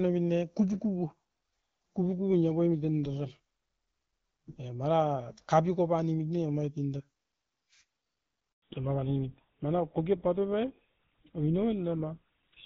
nomin ne kupuku, kupuku binia baimiten dera e marakat kapiuko panemit ne omait inda. Evanga nemit, manap kokiop patoip ai, oi noven dan da osa